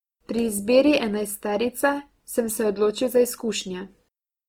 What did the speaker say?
Pri izbiri enajsterice sem se odločil za izkušnje.